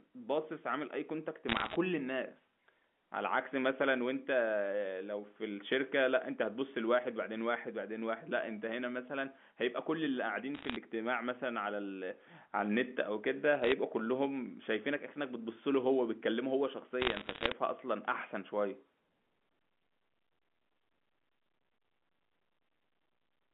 باصص عامل اي كونتاكت مع كل الناس على عكس مثلا وانت آه، لو في الشركة لا انت هتبص لواحد بعدين واحد بعدين واحد لا انت هنا مثلا هيبقى كل اللي قاعدين في الاجتماع مثلا على ال... على النت او كده هيبقى كلهم شايفينك اكنك بتبص له هو بتكلمه هو شخصيا فشايفها اصلا احسن شوية